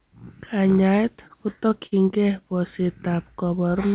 Kanyaet kotokyingei bosetab koborunoik